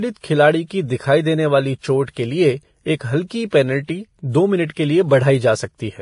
खिलाड़ी की दिखाई देने वाली चोट के लिए एक हल्कि पेनल्टी दो मिनट के लिए बढ़ाई जा सकती